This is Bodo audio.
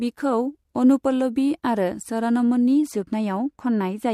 बिखौ अनुपलभि आरो चरणमनि जोबनायाव खननाय